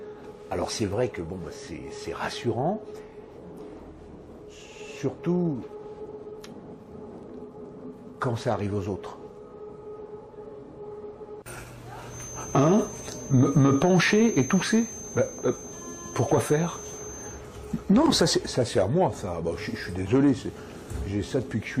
Alors c'est vrai que bon, bah, c'est rassurant, surtout quand ça arrive aux autres. Hein me, pencher et tousser bah, euh, Pourquoi faire non, ça c'est à moi, ça. Bah, je, suis désolé, j'ai ça depuis que je suis